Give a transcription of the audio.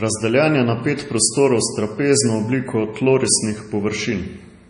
Razdeljen je na pet prostorov s trapezno obliko tlorisnih površin.